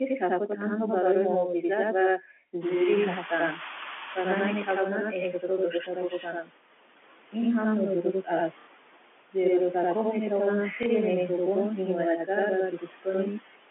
ки сагҳо танҳо барои муҳофизат ва зӯрӣ ҳастанд ва наметавонанд эҳсосот дошта бошанд. Ин ҳам нодуруст аст, зеро сагҳо метавонанд хеле меҳрубон, ҳимоятгар ва дӯстони